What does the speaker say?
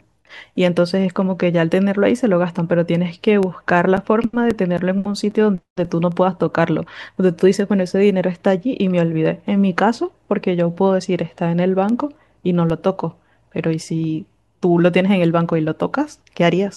Y entonces es como que ya al tenerlo ahí se lo gastan, pero tienes que buscar la forma de tenerlo en un sitio donde tú no puedas tocarlo, donde tú dices, bueno, ese dinero está allí y me olvidé. En mi caso, porque yo puedo decir, está en el banco y no lo toco, pero ¿y si tú lo tienes en el banco y lo tocas? ¿Qué harías?